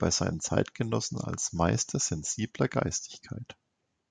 bei seinen Zeitgenossen als "„Meister sensibler Geistigkeit“".